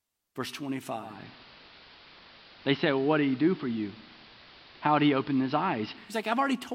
Verse 25. They say, Well, what did he do for you? How did he open his eyes? He's like, I've already